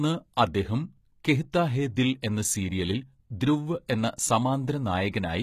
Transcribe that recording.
അദ്ദേഹം കെഹ്താ ഹേ ദിൽ എന്ന സീരിയലിൽ ധ്രുവ് എന്ന സമാന്തര നായകനായി